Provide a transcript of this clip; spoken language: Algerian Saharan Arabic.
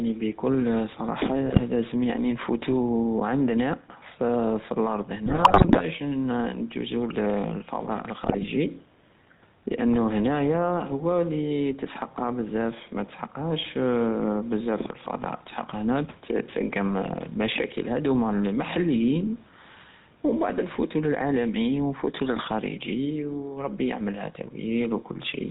بكل صراحة لازم يعني نفوتو عندنا ف- فالارض هنا وباش نجوزو للفضاء الخارجي لانو هنايا هو الي تسحقها بزاف ماتسحقهاش بزاف الفضاء تسحق هنا تسقم المشاكل هدوما المحليين ومبعد نفوتو للعالمي ونفوتو الخرجي وربي يعملها تاويل وكل شي